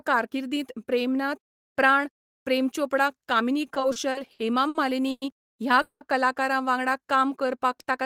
कारकिर्दींत प्रेमनाथ, प्राण, प्रेम चोपडा, कामिनी कौशल, हेमामालिनी ह्या कलाकारां वांगडा काम करपाक ताका